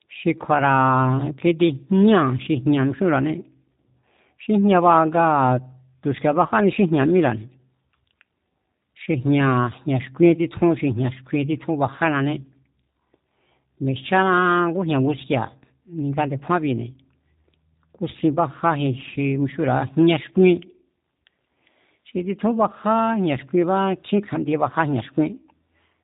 xi kju̱a̱ra̱ kjindi jñáa̱ xi jña̱ mixúnra̱ané. Xi jña̱ba̱ ngaa̱ tu̱xki̱e̱a bajáni xi jña̱ míra̱, xi jña̱ xkuin títjún, xi jña̱ xkui títjún bajánané. Mi̱e̱jchána ngújña̱ nguski̱a̱ ni̱nga nde̱kjúanbi̱ne̱ kúsin bájá xi mixúnra̱a jñá xkúíén, xi titjún bajá jña̱ xkuinbá nkjín kja̱n'ndie bajá jña̱ xkúíén,